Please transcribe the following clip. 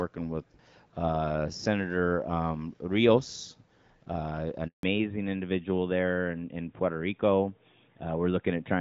working with uh, Senator um, Rios, uh, an amazing individual there in, in Puerto Rico. Uh, we're looking at trying